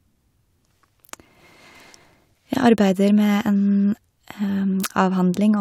Jeg arbeider med en avhandling